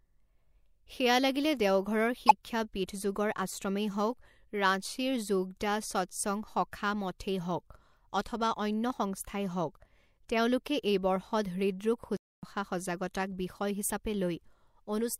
সেয়া লাগিলে দেওঘৰৰ সিখ্যা পীঠযোগৰ আশ্ৰমেই হওক, ৰাঁচীৰ যোগদা সৎসংগ সখা মঠেই হওক অথবা অন্য সংস্থাই হওক তেওঁলোকে এই বৰ্ষত হৃদৰোগ শুশ্ৰূষা সজাগতাক বিষয় হিচাপে লৈ